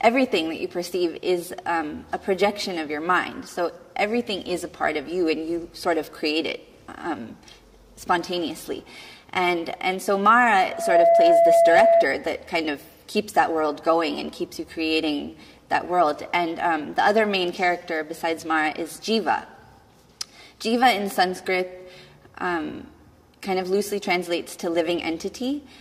everything that you perceive is um, a projection of your mind. So everything is a part of you, and you sort of create it um, spontaneously. And and so Mara sort of plays this director that kind of keeps that world going and keeps you creating that world. And um, the other main character besides Mara is Jiva. Jiva in Sanskrit um, kind of loosely translates to living entity.